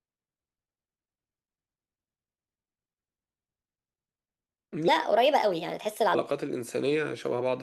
لا قريبة قوي يعني تحس العلاقات الإنسانية شبه بعض